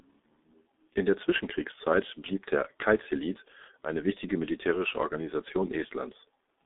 In der Zwischenkriegszeit blieb der "Kaitseliit" eine wichtige militärische Organisation Estlands.